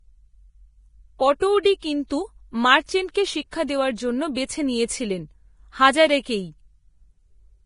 পটৌডি কিন্ত্ত মার্চেন্টকে শিক্ষা দেওয়ার জন্য বেছে নিয়েছিলেন, হাজারেকেই